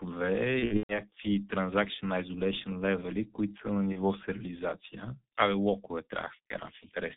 локове или някакви transaction isolation левели, които са на ниво сериализация. Абе, локове трябва да вкарам в интерес